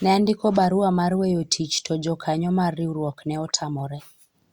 ne andiko barua mar weyo tich to jokanyo mar riwruok ne otamore